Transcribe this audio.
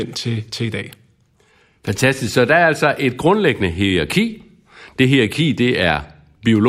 til, til i dag. Fantastisk. Så der er altså et grundlæggende hierarki. Det hierarki, det er biologisk